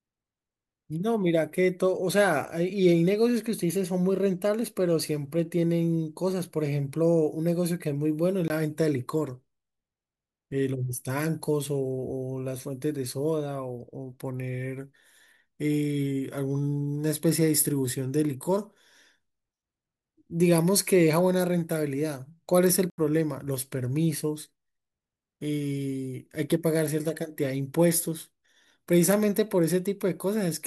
No, mira que todo, o sea, hay- y hay negocios que usted dice son muy rentables, pero siempre tienen cosas. Por ejemplo, un negocio que es muy bueno es la venta de licor, eh, los estancos o, o las fuentes de soda o, o poner eh, alguna especie de distribución de licor. Digamos que deja buena rentabilidad. ¿Cuál es el problema? Los permisos. y hay que pagar cierta cantidad de impuestos. Precisamente por ese tipo de cosas es